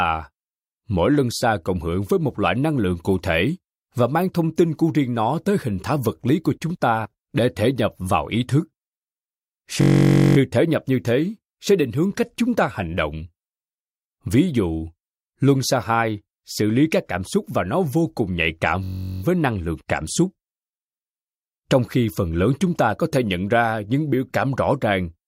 là mỗi lân xa cộng hưởng với một loại năng lượng cụ thể và mang thông tin của riêng nó tới hình thái vật lý của chúng ta để thể nhập vào ý thức sự thể nhập như thế sẽ định hướng cách chúng ta hành động ví dụ luân xa hai xử lý các cảm xúc và nó vô cùng nhạy cảm với năng lượng cảm xúc trong khi phần lớn chúng ta có thể nhận ra những biểu cảm rõ ràng